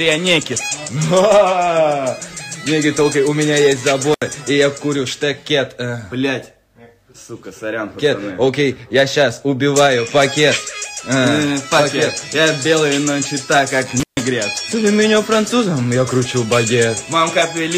я некис. Неги толкай, у меня есть заборы, и я курю штекет. Э. Блять. Сука, сорян, пацаны. Кет, окей, я сейчас убиваю пакет. Э, пакет. Я белый, но не так, как негрет. Ты меня французом, я кручу багет. Мам, как